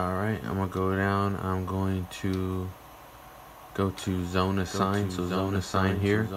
Alright, I'm going to go down. I'm going to go to zone assign. So zone assign here.